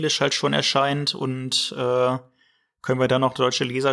halt schon erscheint? Und äh, können wir da noch deutsche Leserschaft